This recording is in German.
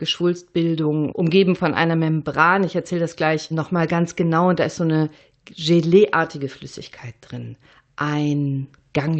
Geschwulstbildung, umgeben von einer Membran. Ich erzähle das gleich nochmal ganz genau und da ist so eine Geleeartige Flüssigkeit drin. Ein